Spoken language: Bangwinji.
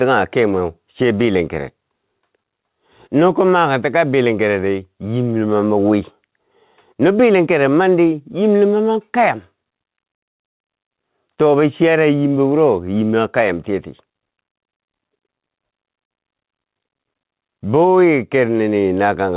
kanghe ke mweu sai bilen keret nokom makanti kabilen keret di, yim lumam bo wi no belenkare man di yim lumambo ka yam to bi chiyare yim bo muro jin bo a kayan tijeti, bou wi ker nakan